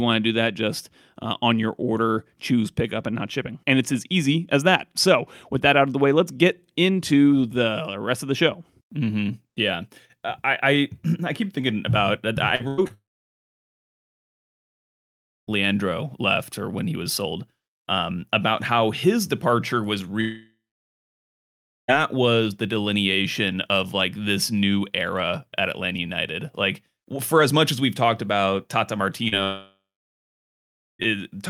want to do that, just uh, on your order, choose pickup and not shipping. And it's as easy as that. So, with that out of the way, let's get into the rest of the show. Mm-hmm. Yeah. Uh, I, I, I keep thinking about uh, I wrote Leandro left or when he was sold um, about how his departure was really that was the delineation of like this new era at Atlanta United. Like for as much as we've talked about Tata Martino, his, uh,